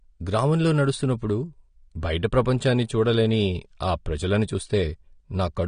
గ్రామంలో నడుస్తున్నప్పుడు, బైట ప్రపంచాన్ని చూడలేని ఆ ప్రజలను చూస్తే, నా